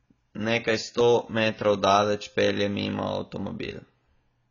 Nekaj sto metrov daleč pelje mimo avtomobil.